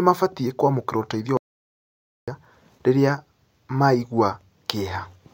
nimabatie kuamukira ũteithio rirĩa maĩ gua kieha